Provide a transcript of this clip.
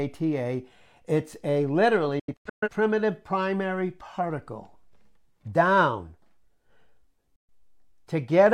A T A. It's a literally primitive primary particle. Down. To get